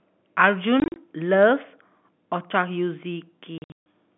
Arjun loves Ochazuke